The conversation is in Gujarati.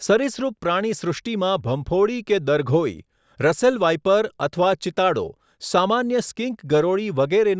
સરિસૃપ પ્રાણીસૃષ્ટિમાં ભંફોડી કે દરઘોઈ, રસેલ વાઈપર અથવા ચિતાડો, સામાન્ય સ્કિંક ગરોળી વગેરેનો